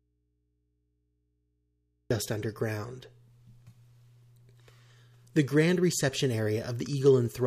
just underground. The grand reception area of the Eagle and